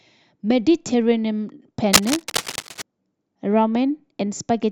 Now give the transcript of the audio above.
Mediterranean Penne Ramen and Spaghetti